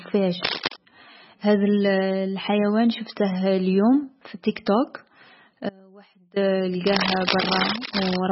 خفاش. هاذ الـ الحيوان شفته اليوم في تيكتوك. لقاه برا و